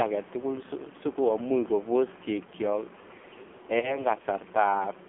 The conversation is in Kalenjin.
agetugul sikomuch Kobos chegyok en kasartab